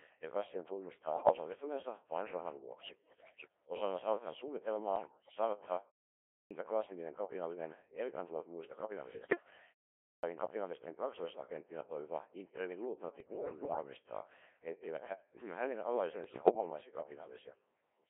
ja Kassian tunnustaa osallistuneensa vain rahan vuoksi. Osana Sarthan suunnitelmaa Sartha ja Sinta Kaas-niminen kapinallinen erkaantuvat muista kapinallisista. Sillä välin kapinallisten kaksoisagenttina toimiva Imperiumin luutnantti Gorn varmistaa, etteivät hä- hänen alaisensa huomaisi kapinallisia –